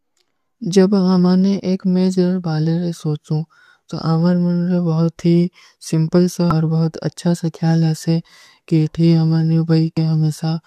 ଜବ ହମାନେ ଏକ ମେଜର ବାଲେର ସୋଚୂ, ତୋ ଆମାର ମନରେ ବହୁତୀ ସିଂପଲ ସା ଔର ବହୁତ ଅଚ୍ଛା ସା ଖ୍ଯାଲ ହୈସେ କି ଇଠୀ ହମାନେ ଉବଈ କେ ହମେସା